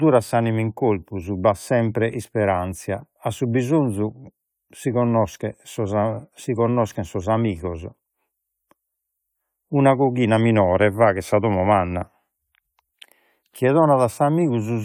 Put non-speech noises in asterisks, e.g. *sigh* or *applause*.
durat s'anima in corpus, b'at semper isperanzia. A su bisonzu si *hesitation* si connoschen sos *hesitation* si connoschen sos amigos. Una coghina minore faghet sa domo manna, chie donat a s'amigu su